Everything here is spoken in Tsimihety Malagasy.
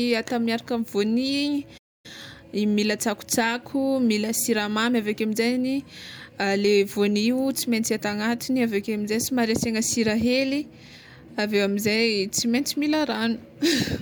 arak- miaraka amy voanio, i mila tsakotsako, mila siramamy aveke aminjegny ah le voanio io tsy maintsy atao agnatigny aveke amizay tsy maintsy asiagna sira hely aveo amizay tsy maintsy mila ragno,